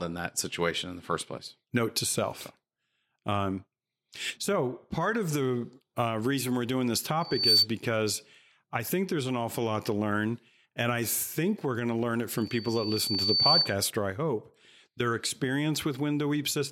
in that situation in the first place. Note to self. Um, so part of the uh, reason we're doing this topic is because I think there's an awful lot to learn. And I think we're going to learn it from people that listen to the podcast, or I hope their experience with window weep